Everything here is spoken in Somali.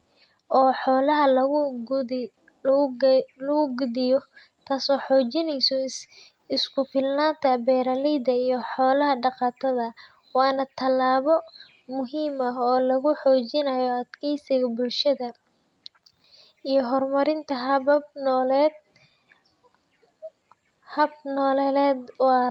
oo xoolaha loogu quudiyo, taasoo xoojisa isku filnaanta beeraleyda iyo xoola-dhaqatada. Waana tallaabo muhiim ah oo lagu xoojinayo adkeysiga bulshada iyo horumarinta hab-nololeed waara.